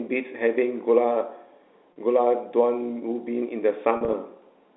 beats having Gulai Gulai Daun Ubi in the summer